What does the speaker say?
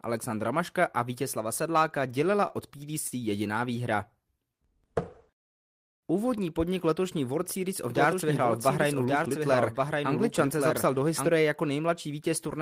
Alexandra Maška a Vítězslava Sedláka dělila od PDC jediná výhra. Úvodní podnik letošní World Series of Darts vyhrál v Bahrajnu Luke Littler. Angličan se zapsal do historie jako nejmladší vítěz turnaje